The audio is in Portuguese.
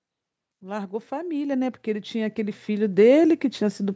Largou família, né? Porque ele tinha aquele filho dele que tinha sido